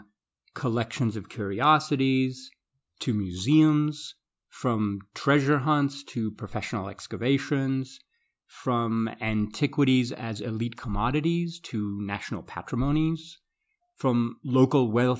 collections of curiosities to museums, from treasure hunts to professional excavations, from antiquities as elite commodities to national patrimonies, from local wealthy